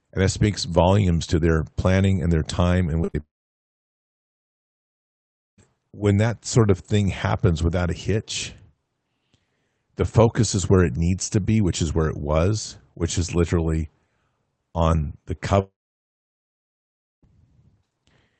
And that speaks volumes to their planning and their time and what they when that sort of thing happens without a hitch, the focus is where it needs to be, which is where it was, which is literally on the covenants